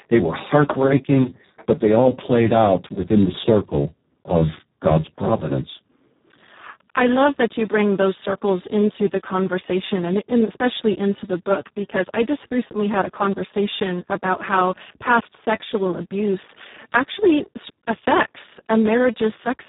they were heartbreaking, but they all played out within the circle of God's providence. I love that you bring those circles into the conversation and, and, especially into the book because I just recently had a conversation about how past sexual abuse actually affects a marriage's sex